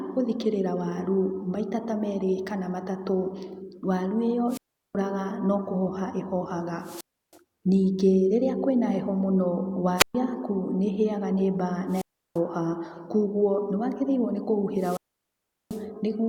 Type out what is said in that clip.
gũthikĩrĩra waru maita ta merĩ kana matatũ wari ĩyo ndĩkũraga no kũhoha ĩhohaga. Ningĩ rĩrĩa kwĩna heho mũno waru yaku nĩihĩaga nĩ mba ĩkahoha. Koguo nĩwagĩrĩirwo nĩ kũhuhira nĩguo